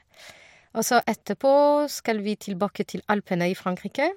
Og så etterpå skal vi tilbake til Alpene i Frankrike.